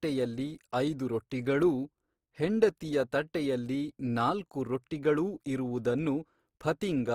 ತಟ್ಟೆಯಲ್ಲಿ ಐದು ರೊಟ್ಟಿಗಳೂ ಹೆಂಡತಿಯ ತಟ್ಟೆಯಲ್ಲಿ ನಾಲ್ಕು ರೊಟ್ಟಿಗಳೂ ಇರುವುದನ್ನು ಫತಿಂಗಾ